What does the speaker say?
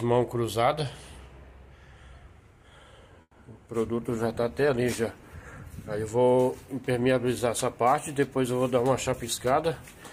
mãos cruzadas. O produto já tá até ali já. Aí eu vou impermeabilizar essa parte, depois eu vou dar uma chapiscada